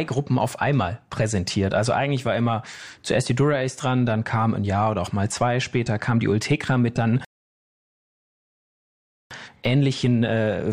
Gruppen auf einmal präsentiert. Also eigentlich war immer zuerst die Dura-Ace dran, dann kam ein Jahr oder auch mal zwei später kam die Ultegra mit dann ähnlichen äh,